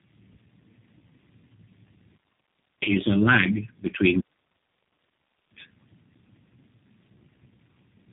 is a lag between act.